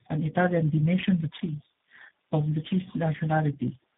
an Italian "di nation lucchese", of Lucchese nationality.